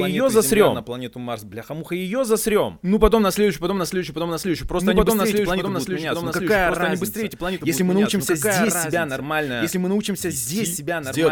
планеты Земля на планету Марс, бляха-муха, ее засрем. Ну, потом на следующую, потом на следующую, потом на следующую. Просто они быстрее, эти планеты будут меняться. Ну, какая разница? Если мы научимся здесь себя